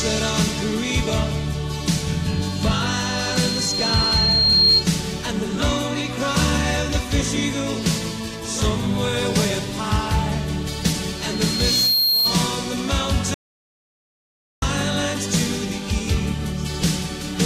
sky.